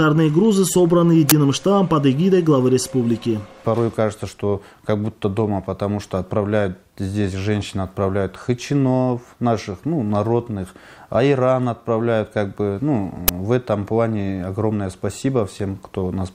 грузы, собранные единым штабом под эгидой главы республики. Порой кажется, что как будто дома, потому что отправляют здесь женщины, отправляют хычинов наших, ну, народных, а Иран отправляют как бы, ну, в этом плане огромное спасибо всем, кто нас